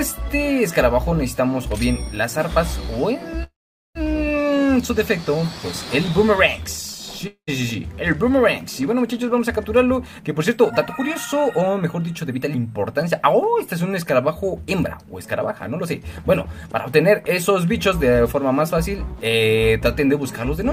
este escarabajo necesitamos o bien las arpas o en su defecto, pues el boomerangs. Sí, sí, sí, sí. El Boomerang. Y bueno, muchachos, vamos a capturarlo. Que por cierto, dato curioso, o mejor dicho, de vital importancia. Ah, oh, este es un escarabajo hembra o escarabaja, no lo sé. Bueno, para obtener esos bichos de forma más fácil, eh, traten de buscarlos de